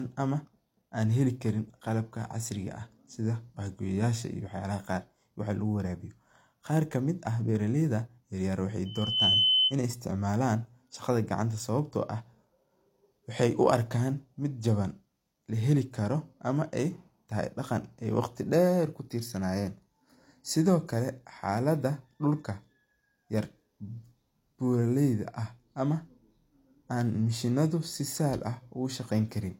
ama an heli karin qalabka casriga ah oo wax lagu warabiyo, beera leyda yar yar waxee dortan in ee istimalan shaqaada gacanta sawabto ah waxee u arkan miid jawan ama ee tahay daqan waqti badan kutirsanayen sithokale xalada dulka yar beera leyda ah ama mashinadu si sahlan oga shaqeyni karin.